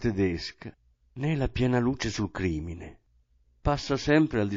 tedesca, né la piena luce sul crimine passa sempre al di